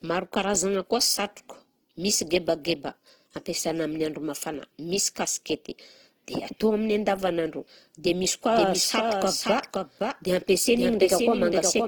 Maro karazagna koa satroka, misy gebageba ampiasaina amin'ny andro mafana, misy kasikety dia atao amin'ny andavanandro, dia misy koa satroka ba, dia ampiasaina igny ndraika koa mangasiaka